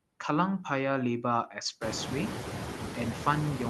Kallang Paya Lebar Expressway and fan